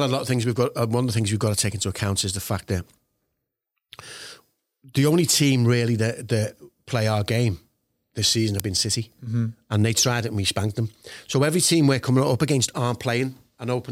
a lot of things we've got. Uh, one of the things we've got to take into account is the fact that the only team really that, that play our game this season have been City, mm-hmm. and they tried it and we spanked them. So every team we're coming up against aren't playing an open